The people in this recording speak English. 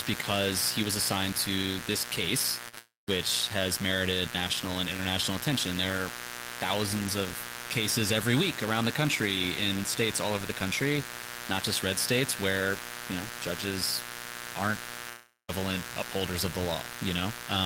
because he was assigned to this case, which has merited national and international attention. There are thousands of cases every week around the country in states all over the country, not just red states where, you know, judges aren't benevolent upholders of the law, you know, um,